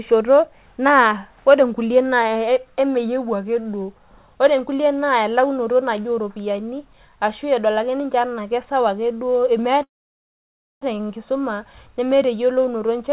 atoishoto, naa ore nkulie naa emeyieu ake duo. ore nkulie naa elaunoto naaji ooropiyiani, ashu edol ake ninche anaa kisawa akeduoo, meeta enkisuma, nemeeta eyiolounoto nchere